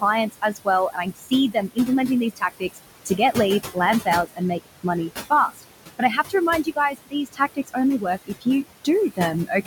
clients as well. And I see them implementing these tactics to get leads, land sales, and make money fast. But I have to remind you guys, these tactics only work if you do them,